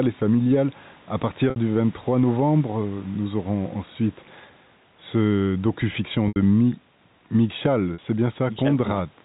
et familiale. À partir du 23 novembre, euh, nous aurons ensuite ce docu-fiction de Mi Michal, c'est bien ça, Kondrat